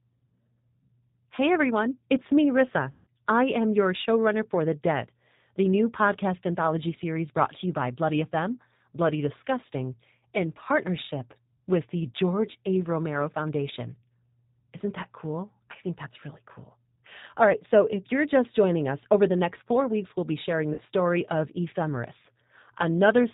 Hey everyone, it's me, Rissa. I am your showrunner for The Dead, the new podcast anthology series brought to you by Bloody FM, Bloody Disgusting, in partnership with the George A. Romero Foundation. Isn't that cool? I think that's really cool. All right, so if you're just joining us, over the next four weeks, we'll be sharing the story of Ephemeris, another